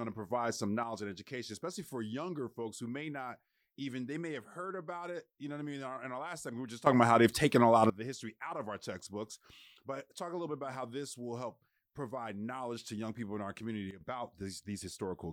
to provide some knowledge and education, especially for younger folks who may not even they may have heard about it. You know what I mean? In our, in our, last time, we were just talking about how they've taken a lot of the history out of our textbooks. But talk a little bit about how this will help provide knowledge to young people in our community about these, these historical